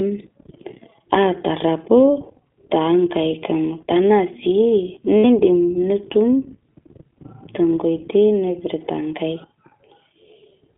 atarapu tenkaik ang' tanaa sii nindim nitum tenkoitei naipirta nkaik